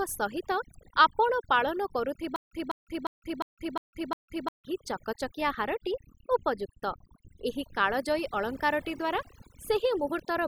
ସହିତ ଆପଣ ପାଳନ କରୁଥିବା ଏହି ଚକଚକିଆ ହାରଟି ଉପଯୁକ୍ତ, ଏହି କାଳଜୟୀ ଅଳଙ୍କାରଟି ଦ୍ଵାରା ସେହି ମୁହୂର୍ତ୍ତର